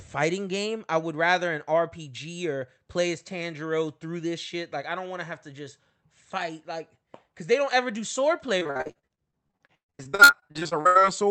fighting game? I would rather an RPG or play as Tanjiro through this shit. Like I don't want to have to just fight. Like because they don't ever do sword play right. It's not just a regular